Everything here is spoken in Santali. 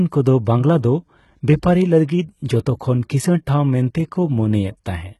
ᱠᱚᱫᱚ ᱵᱟᱝᱞᱟ ᱫᱚ ᱵᱮᱯᱟᱨᱤ ᱞᱟᱹᱜᱤᱫ ᱡᱷᱚᱛᱚᱠᱷᱚᱱ ᱠᱤᱥᱟᱹᱲ ᱴᱷᱟᱣ ᱢᱮᱱᱛᱮᱠᱚ ᱢᱚᱱᱮ ᱛᱟᱦᱮᱸ ᱾